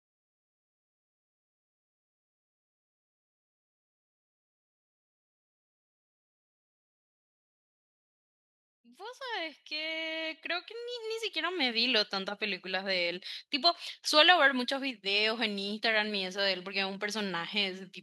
Vos sabés que creo que ni, ni siquiera me vi lo tantas películas de él. Tipo, suelo ver muchos videos en Instagram y eso de él porque es un personaje de ese